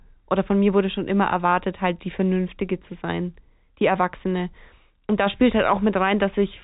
oder von mir wurde schon immer erwartet, halt die Vernünftige zu sein, die Erwachsene. Und da spielt halt auch mit rein, dass ich